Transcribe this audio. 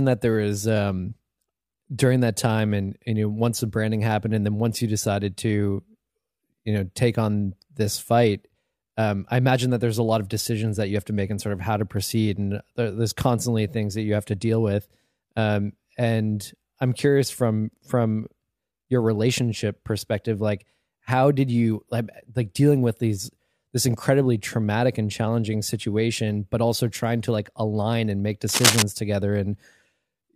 that there is um, during that time, and and you know, once the branding happened, and then once you decided to, you know, take on this fight, um, I imagine that there's a lot of decisions that you have to make and sort of how to proceed, and there's constantly things that you have to deal with. Um, and I'm curious from from your relationship perspective, like how did you like like dealing with these this incredibly traumatic and challenging situation, but also trying to like align and make decisions together and